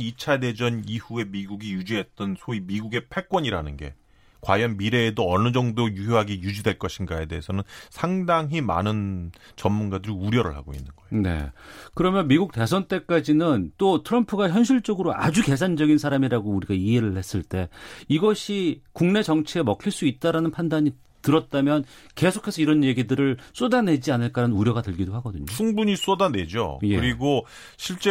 2차 대전 이후에 미국이 유지했던 소위 미국의 패권이라는 게 과연 미래에도 어느 정도 유효하게 유지될 것인가에 대해서는 상당히 많은 전문가들이 우려를 하고 있는 거예요. 네. 그러면 미국 대선 때까지는 또 트럼프가 현실적으로 아주 계산적인 사람이라고 우리가 이해를 했을 때 이것이 국내 정치에 먹힐 수 있다라는 판단이 들었다면 계속해서 이런 얘기들을 쏟아내지 않을까라는 우려가 들기도 하거든요. 충분히 쏟아내죠. 예. 그리고